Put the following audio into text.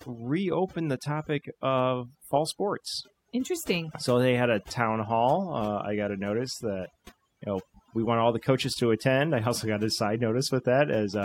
reopen the topic of fall sports. Interesting. So they had a town hall. Uh, I got a notice that, you know, we want all the coaches to attend. I also got a side notice with that as, uh,